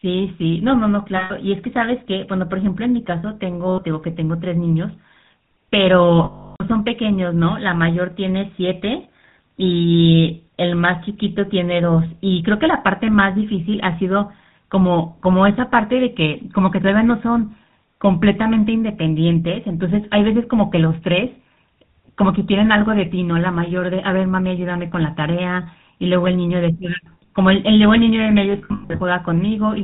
Sí, sí, no, no, no, claro. Y es que sabes que, bueno, por ejemplo, en mi caso tengo, te digo que tengo tres niños, pero, son pequeños, ¿no? La mayor tiene siete y el más chiquito tiene dos. Y creo que la parte más difícil ha sido como, como esa parte de que, como que todavía no son completamente independientes. Entonces, hay veces como que los tres como que quieren algo de ti, ¿no? La mayor de, a ver, mami, ayúdame con la tarea. Y luego el niño de, como el, el- luego el niño de medio es como que juega conmigo y